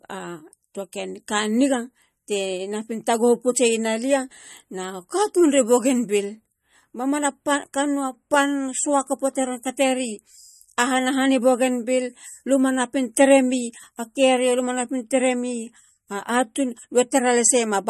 toa ken ka niga te napin taguhu potseyena lia. na u katuniri bougainville. mamana kannou a pan. no suakopo teron kateri ahana han i bougainville. luma napin taremi a atun. lue tara laseyema